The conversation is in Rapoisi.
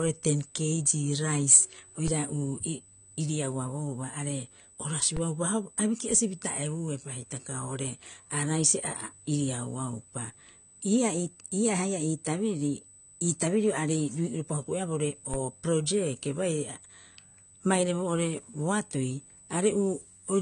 tenkeigii rais oira iri- iriiauabouba are o rasuaupa ha biki'asipita ebuepa hitaka oo'ore araisi a iriauapa. Ii'aa haia iitabiriri ii tabirio aarei rui'opa huku'oea bore o projeke baire- baire boo'ore boatoi are'uu